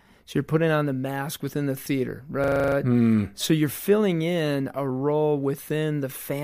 so you're putting on the mask within the theater, right? Mm. So you're filling in a role within the family